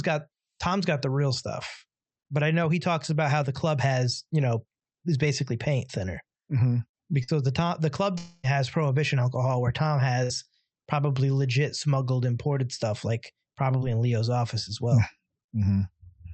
got tom's got the real stuff but i know he talks about how the club has you know is basically paint thinner mm-hmm. because the top the club has prohibition alcohol where tom has probably legit smuggled imported stuff like probably in leo's office as well mm-hmm.